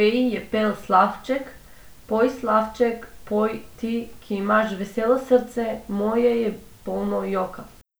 veji je pel slavček, poj slavček, poj, ti, ki imaš veselo srce, moje je polno joka.